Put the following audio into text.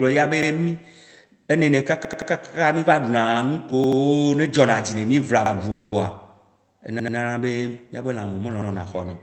fia be ɖu, enɔnɛ kakakaka mi va ɖu na nu kewo ne dzɔna dzi ne mi vlavoa, enana be miabe lã me melɔ̃na xɔna o.